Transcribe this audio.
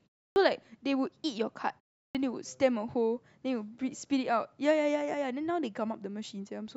so like they would eat your card then they would stamp a hole then they will spit it out ya ya ya ya ya then now they come out the machine sia I'm so